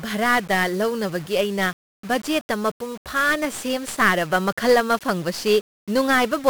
ꯚꯥꯔꯥꯗ ꯂꯧꯅꯕꯒꯤ ꯑꯩꯒꯤ ꯕꯖꯦꯠꯇꯥ ꯃꯄꯨꯡ ꯐꯥꯅꯥ ꯁꯦꯝ ꯁꯥꯔꯕ ꯃꯈꯜ ꯑꯃ ꯐꯪꯕꯁꯤ ꯅꯨꯡꯉꯥꯏꯕ